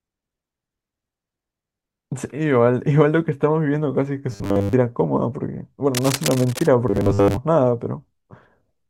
Sí, igual, igual lo que estamos viviendo casi que es una mentira cómoda, porque, bueno, no es una mentira porque no sabemos nada, pero